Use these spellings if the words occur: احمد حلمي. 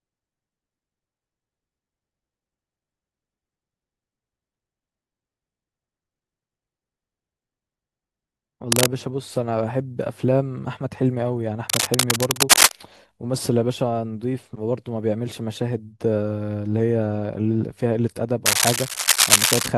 والله يا باشا بص انا بحب افلام احمد حلمي قوي يعني احمد حلمي برضو ممثل يا باشا نضيف برضو ما بيعملش مشاهد آه، اللي هي ال- فيها قلة ادب او حاجة او مشاهد